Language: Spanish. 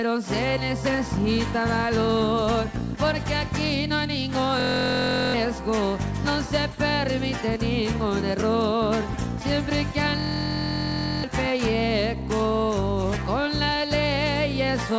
pero se necesita valor, porque aquí no hay ningún parentesco, no se permite ningún error, siempre que han el pelleco, con la ley eso